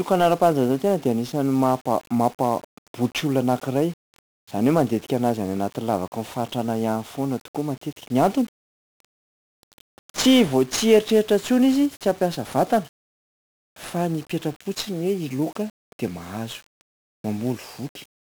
filokana ara-panatanjahantena dia anisan'ny mampa- mampa- mampabotry olona anankiray, zany hoe mandetika anazy any anaty lavaky ny fahantrana ihany foana tokoa matetika, ny antony tsy vo- tsy hieritreritra intsony izy, tsy hampiasa vatana fa ny hipetra-potsiny hoe hiloka de mahazo. Mamboly voky,